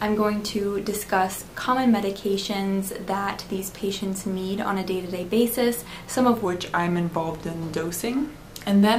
I'm going to discuss common medications that these patients need on a day-to-day -day basis, some of which I'm involved in dosing. And then